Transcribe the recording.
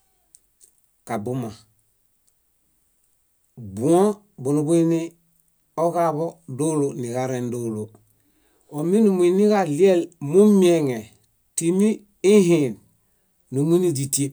kabuma. Buõ bóo nuḃuini oġaḃo dólo niġarẽ dólo. Ominumuiġaɭiel mumieŋe, timi ihin, númuiniźitieb